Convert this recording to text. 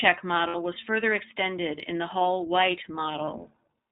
model was further extended in the Hull-White model.